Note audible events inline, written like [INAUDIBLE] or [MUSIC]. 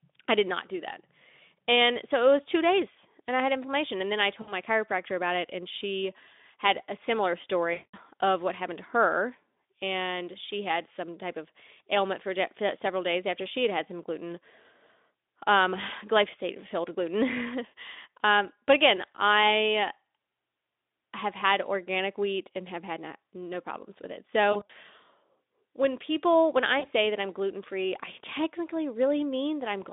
I did not do that. And so it was two days and I had inflammation. And then I told my chiropractor about it and she had a similar story of what happened to her and she had some type of ailment for, de- for several days after she had had some gluten, um, glyphosate filled gluten. [LAUGHS] um, but again, I have had organic wheat and have had not, no problems with it. So when people, when I say that I'm gluten free, I technically really mean that I'm